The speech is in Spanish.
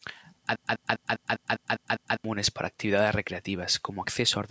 comunes para actividades recreativas como acceso a